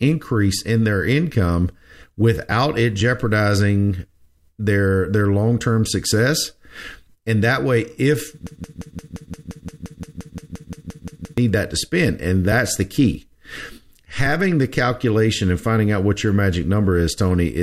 increase in their income without it jeopardizing their their long-term success." and that way if they need that to spend and that's the key having the calculation and finding out what your magic number is, Tony,